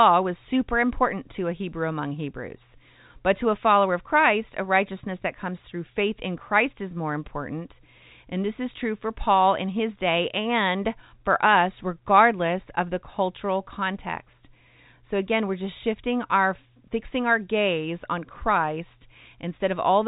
law was super important to a Hebrew among Hebrews. But to a follower of Christ, a righteousness that comes through faith in Christ is more important. And this is true for Paul in his day and for us, regardless of the cultural context. So again, we're just shifting our fixing our gaze on Christ instead of all